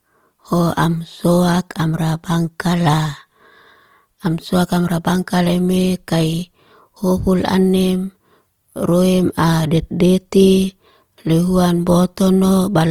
ho am suak amra bangkala. Am suak amra bangkala me kai hofual anem, ruem a det deti, lihuan botono